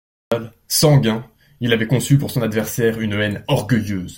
Brutal, sanguin, il avait conçu pour son adversaire une haine orgueilleuse,